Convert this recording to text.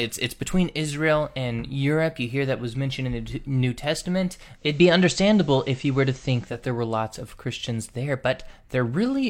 it's it's between Israel and Europe. You hear that was mentioned in the New Testament. It'd be understandable if you were to think that there were lots of Christians there, but there really